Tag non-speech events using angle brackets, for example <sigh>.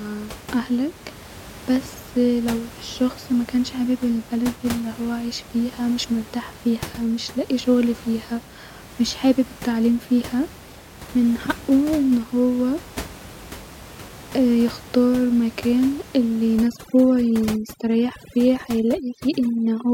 اهلك بس لو كان الشخص مش حابب البلاد الي هو عايش فيها مش مرتاح فيها-مش لاقي شغل فيها-مش حابب التعليم فيها من حقو-انو هو- <hesitation> يختار مكان الي يناسبو وهيستريح فيه هيلاقي-ان